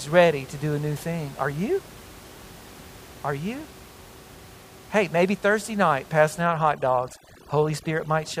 ready to do a new thing. Are you? Are you? Hey, maybe Thursday night, passing out hot dogs, Holy Spirit might show